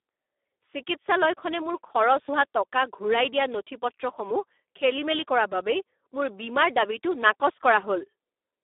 চিকিৎসালয়খনে মোৰ খৰচ হোৱা টকা ঘূৰাই দিয়া নথি পত্ৰসমূহ খেলিমেলি কৰা বাবেই মোৰ বীমাৰ দাবীটো নাকচ কৰা হ'ল